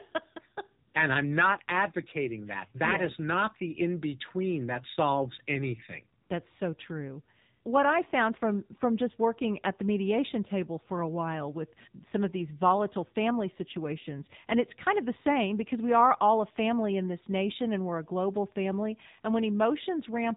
and I'm not advocating that. That yes. is not the in between that solves anything. That's so true what I found from from just working at the mediation table for a while with some of these volatile family situations, and it's kind of the same because we are all a family in this nation and we're a global family. And when emotions ramp